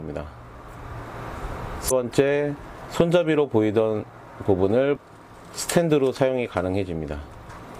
세 번째 손잡이로 보이던 부분을 스탠드로 사용이 가능해집니다.